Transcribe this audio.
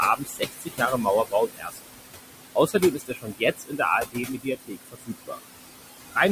60 Jahre Mauerbau im Ersten. Außerdem ist er schon jetzt in der ARD-Mediathek verfügbar. Dreieinhalb